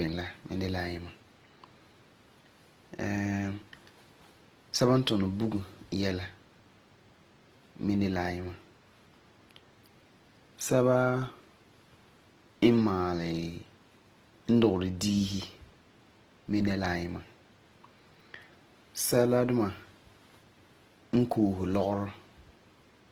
la mi de la ayima. sɛba n tuni bugum yɛla mi de la ayima, sɛba n maali n dugeri diisi mi